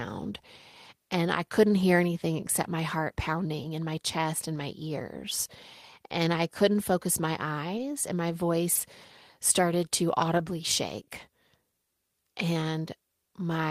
ground and I couldn't hear anything except my heart pounding in my chest and my ears. And I couldn't focus my eyes, and my voice started to audibly shake. And my